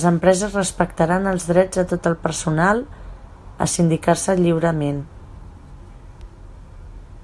empreses respectaran els drets de tot el personal a sindicar-se lliurement.